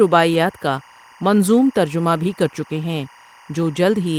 رباعیات کا منظوم ترجمہ بھی کر چُکے ہیں جو جلد ہی